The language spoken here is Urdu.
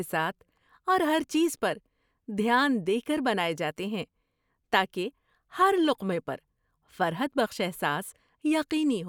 ساتھ اور ہر چیز پر دھیان دے کر بنائے جاتے ہیں تاکہ ہر لقمے پر فرحت بخش احساس یقینی